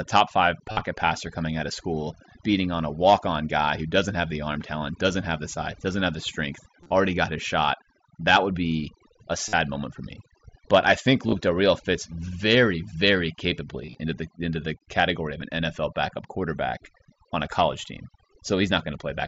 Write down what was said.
top five pocket passer coming out of school, beating on a walk on guy who doesn't have the arm talent, doesn't have the size, doesn't have the strength, already got his shot. That would be a sad moment for me. But I think Luke Del fits very, very capably into the into the category of an NFL backup quarterback on a college team. So he's not going to play backup